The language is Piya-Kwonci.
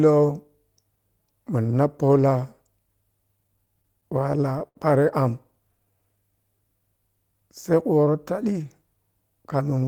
illoh man napola wahala ɓare am sai khu woroh ta ɗi kamin